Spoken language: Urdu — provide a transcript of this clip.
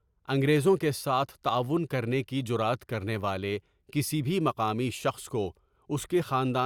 انگریزوں کے ساتھ تعاون کرنے کی جرات کرنے والے کسی بھی مقامی شخص کو اس کے خاندان